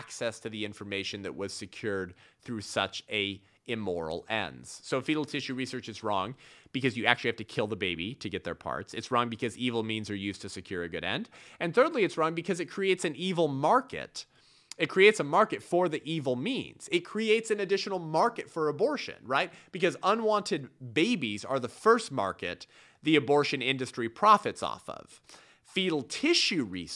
access to the information that was secured through such a immoral ends. So fetal tissue research is wrong because you actually have to kill the baby to get their parts. It's wrong because evil means are used to secure a good end. And thirdly, it's wrong because it creates an evil market. It creates a market for the evil means. It creates an additional market for abortion, right? Because unwanted babies are the first market the abortion industry profits off of fetal tissue